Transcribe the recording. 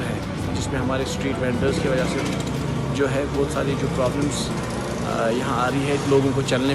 है जिसमें हमारे स्ट्रीट वेंडर्स की वजह से जो है बहुत सारी जो प्रॉब्लम्स यहाँ आ रही है लोगों को चलने